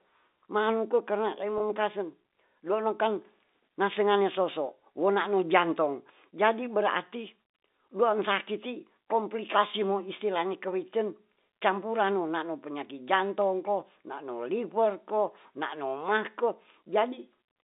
mahan ku karna lemon kasen lona kan nase ngane soso wona nu jantong jadi berati duan saki ti komplikasi mo istila ni kewiten campuran no nano penyaki jantong ko nano liver ko nano ma ko jadi